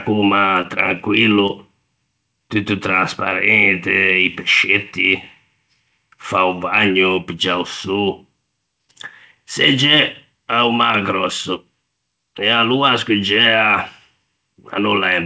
co-o mâ tranquillo, tutto transparente, i pescetti, fâ o bagno, piggiâ o sô, segge a-o mâ gròsso, e aloa a scuggea a no l'é un